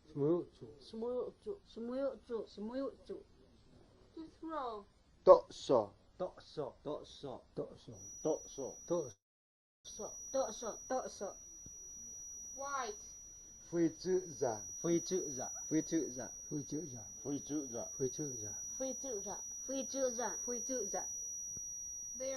스모요조 스모요조 스모요조 스모요조 스스로 떠서 떠서 떠서 떠서 떠서 떠서 떠서 떠서 떠서 white 非洲人，非洲人，非洲人，非洲人，非洲人，非洲人，非洲人，非洲人，非洲人。Therefore，co